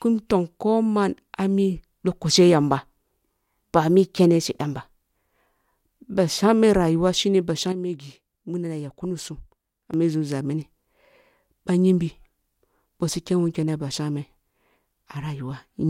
kin tong ko man ah mi lokoshe yamba ba ah mi kene shai dan ba ba shangme rayuwa shene ba shangme ghi mu na yakkuni sum ah mi nzumza mini ba nyimbi boh su ke sum kene bu shangme arayuwa